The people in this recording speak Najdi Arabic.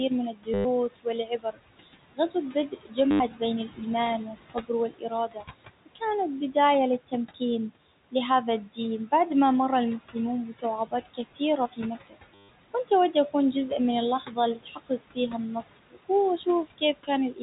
من الدروس والعبر غزوة بدر جمعت بين الايمان والصبر والارادة وكانت بداية للتمكين لهذا الدين بعد ما مر المسلمون بصعوبات كثيرة في مكة كنت اود اكون جزء من اللحظة اللي تحقق فيها النصر وأشوف كيف كان